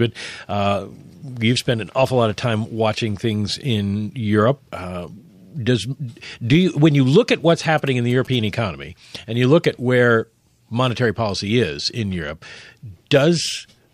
Uh, you've spent an awful lot of time watching things in Europe. Uh, does do you, when you look at what's happening in the European economy and you look at where monetary policy is in Europe, does